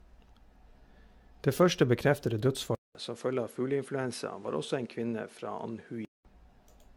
Det første bekreftede dødsfallet som følge av fugleinfluensa var også en kvinne fra Anhui.